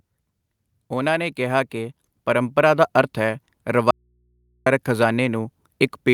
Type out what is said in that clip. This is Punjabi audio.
ਉਨ੍ਹਾਂ ਨੇ ਕਿਹਾ ਕਿ, ਪਰੰਪਰਾ ਦਾ ਅਰਥ ਹੈ- ਰਵਾਇਤੀ ਸਭਿਆਚਾਰਕ ਖ਼ਜ਼ਾਨੇ ਨੂੰ ਇੱਕ